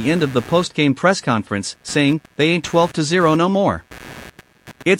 the end of the post-game press conference, saying, "They ain't 12 to 0 no more." It's